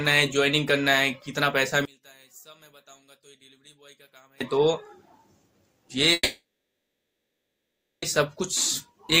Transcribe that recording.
है ज्वाइनिंग करना है कितना पैसा मिलता है सब मैं बताऊँगा तो ये डिलीवरी बॉय का काम है तो ये सब कुछ एक